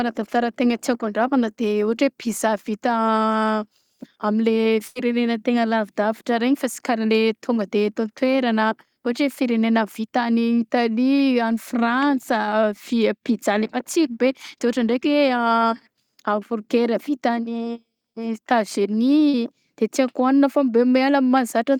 ara-tantara tegna tiako andramagna de ôhatra hoe pizza vita amle firegnena tegna lavidavitra regny fa sy karaha le tônga de eto an-toerana ôhatra hoe firenena vita agny Italy any frantsa via pizza le matsiro be de ôhatra ndraiky amborgera vita any Etazonia de tiako hohagnina fa mbe miala amy mahazatra